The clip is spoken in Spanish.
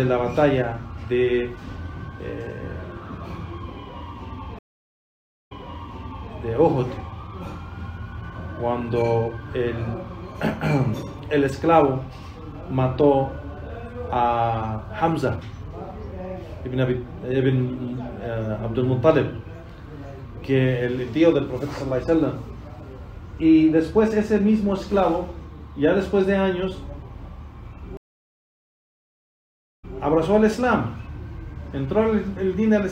la batalla de... Eh, de Uhud, cuando el, el esclavo mató a Hamza ibn, eh, Abdul Muttalib, que el tío del profeta sallallahu y después ese mismo esclavo, ya después de años, abrazó al Islam, entró el, el din al